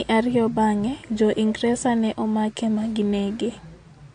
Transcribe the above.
ariyo bang'e, Jo-Ingresa ne omake ma ginege.